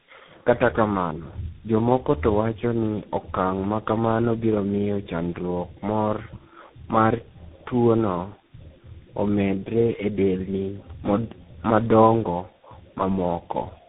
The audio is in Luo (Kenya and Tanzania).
Kata kamano, jomoko to wacho nii okanig' ma kamano biro miyo chanidruok mar tuwono omedre e delnii madonigo mamoko.